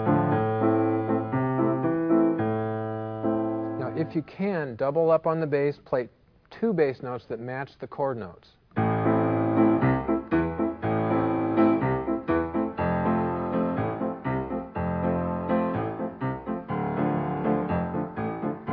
you can, double up on the bass, play two bass notes that match the chord notes.